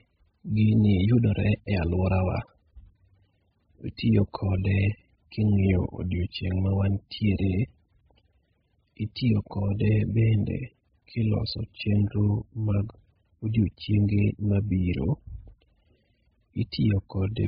gini yudore e alworawa. Itiyo kode king'iyo odiechieng' ma wantiere. Itiyo kode bende ka iloso chenro mag odiechienge mabiro. Itiyo kode